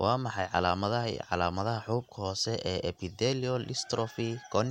Waa maxay calaamadaha iyo calaamadaha xuubka hoose ee epithelial dystrophy